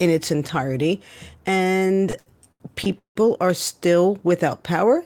in its entirety. And people are still without power,